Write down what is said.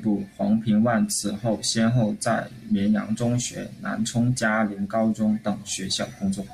捕，黄平万此后先后在绵阳中学、南充嘉陵高中等学校工作。